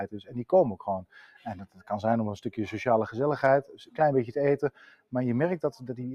is. En die komen ook gewoon. En dat, kan zijn om een stukje sociale gezelligheid, dus een klein beetje te eten. Maar je merkt dat, dat die